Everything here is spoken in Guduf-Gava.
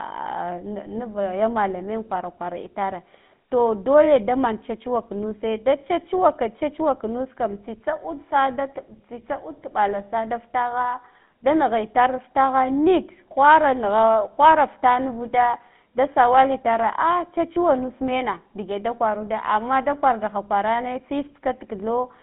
nn nuva ya maleme an kwara kwara itare to dale da man tsetsuwa ka nuje da tsetsuwa ka tsetsuwa ka nus kam tsi tsa ud sah da tsa ud sah da tsitsa ud ja ta sa diɓɓ tsitsa ud riɓɓala sa da futagha da nigha itar futagha da sawat itare ah tsari suwa nus mena dige da kwanuda amma da kwargaha kwarane tsiif tsika tikithau